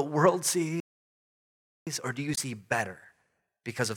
world sees, or do you see better because of